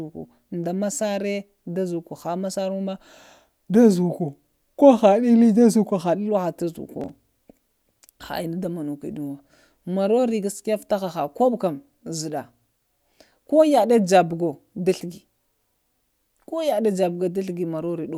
da masare da zukwo ho haha marare ma dazuho ko ha inu dazuko, ha inu ɗamanu kowo, morore gashiya vita haha koɓo kang zuɗa, ko yaɗə jaɓugo flaəno da ghlogo morere